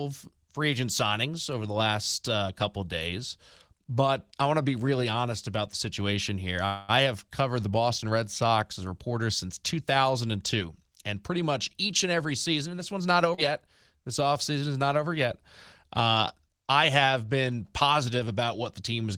of free agent signings over the last uh, couple days. But I want to be really honest about the situation here. I have covered the Boston Red Sox as a reporter since 2002, and pretty much each and every season, and this one's not over yet, this offseason is not over yet. Uh, I have been positive about what the team was